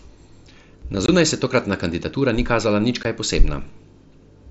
Na zunaj se tokratna kandidatura ni kazala nič kaj posebna.